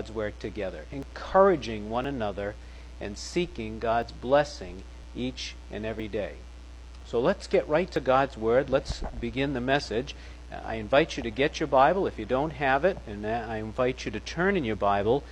Word together, encouraging one another and seeking God's blessing each and every day. So let's get right to God's Word. Let's begin the message. I invite you to get your Bible if you don't have it, and I invite you to turn in your Bible